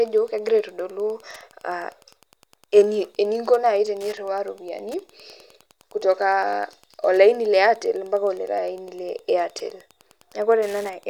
atejo kegira aitodolu eninko nai tenirriwaa ropiyiani, kutoka olaini le Airtel mpaka olikae aini le Airtel. Neeku ore ena naa